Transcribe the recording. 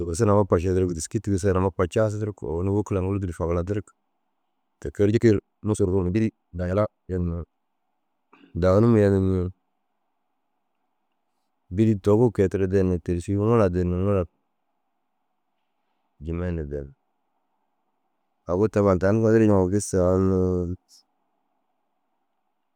dugusu na mopa šedirig dîski na tigisoo na mopaa caasidirig koo. Owoni wôkir haŋguruu ru dûrtu fagarandig. Te keer jikii ru Musuu ru ruur ni birii da yala yenir ni da ônum yenir ni bîri dogu kei tira den ni teru šigi ŋura den ni ŋura ru Jimena der. Agu tabar tani fadirii jiŋa gissa a unnu